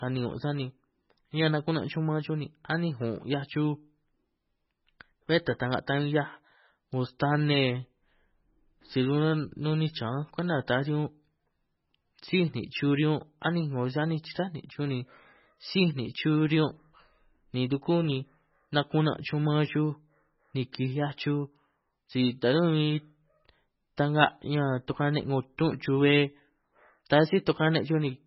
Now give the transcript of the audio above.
kani ùn' sani ñan nan nakuna' chuj ma'an chuj ni anínj ùn' 'hiaj chuj, bé ta taj ta'nga ta bin 'hiaj 'ngo stane si nun ninj chì'ñanj an kwenta tanj riñun', síj nin' chuj riñun' anínj 'ngo sa anínj chichá nin' chuj ni síj nin' chuj riñun', ni dukû ni naku'naj chuj maan chuj ni kij 'hiaj chuj si ta rûn' bin ta'nga ñan tukuane' 'ngo tûn' chubbe ta síj tukuane' chuj, ni